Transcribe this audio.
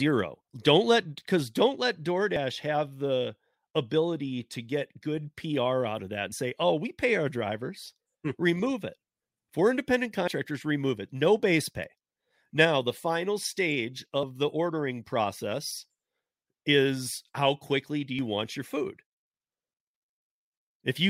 zero. Don't let because don't let DoorDash have the ability to get good PR out of that and say, oh, we pay our drivers. Hmm. remove it. For independent contractors, remove it. No base pay. Now, the final stage of the ordering process is how quickly do you want your food? If you